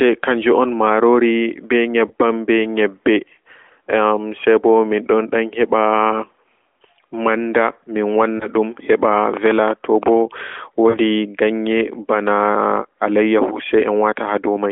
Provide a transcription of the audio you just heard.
kanju on marori ɓe nyeɓɓam ɓe nyeɓɓe am seɓo mindon dan heɓa manda min wannadum heɓa vela toɓo wodi ganye ɓana alayyaho sen wata hado mai